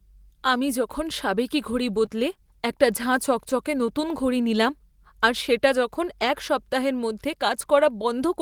আমি যখন সাবেকি ঘড়ি বদলে একটা ঝাঁ চকচকে নতুন ঘড়ি নিলাম, আর সেটা যখন এক সপ্তাহের মধ্যে কাজ করা বন্ধ